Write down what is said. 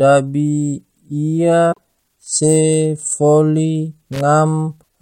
sodabi ia se foli ngam